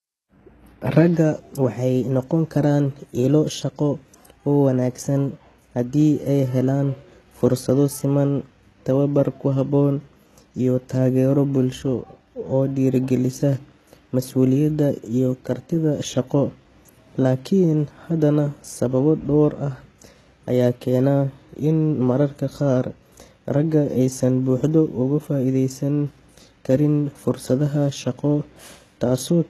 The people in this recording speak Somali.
Ragga waxay noqon karaan ilo shaqo oo wanaagsan haddii ay helaan fursado siman, tababar ku habboon, iyo taageero bulsho oo dhiirrigelisa mas'uuliyadda iyo kartida shaqo. Laakiin haddana, sababo dhowr ah ayaa keena in mararka qaar ragga aysan si buuxda uga faa’iidaysan karin fursadaha shaqo, taasoo